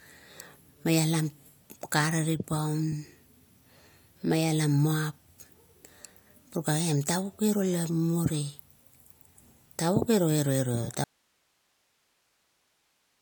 maialam kar rup paun, maialom muap, tuga em tavuk iro la muri. Tavuk iro, iro